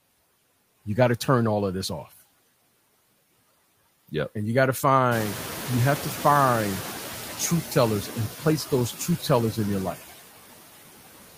you got to turn all of this off Yep. And you got to find, you have to find truth tellers and place those truth tellers in your life.